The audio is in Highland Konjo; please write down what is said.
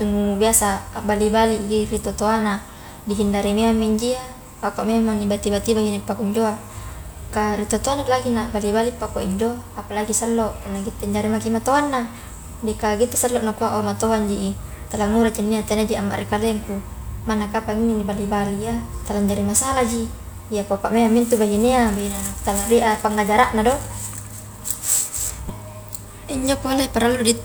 nu biasa abbali-bali i ri totoana dihindari memangmi injo iya, ako memangmo nibati-bati bahine pakunjoa kah na bali-bali paku injo apalagi sallo punna punnagitte jari mai matoanna, de ka gitte sallo nakua oh matoang ji i, tala nguraji njo iya taniaji amma ri kalengku, manna kapang inni nibali-balija tala njari masalahji, iya pakoa mo ntu bahinea, bahinea na tala riea pangajarana do injo pole parallu di itte